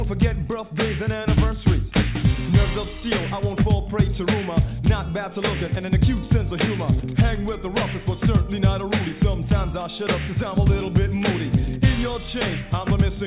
forget birthdays and anniversaries. Nerves of steel, I won't fall prey to rumor. Not bad to look at and an acute sense of humor. Hang with the roughest, but certainly not a Rudy. Sometimes I shut up cause I'm a little bit moody chain, I'm a missing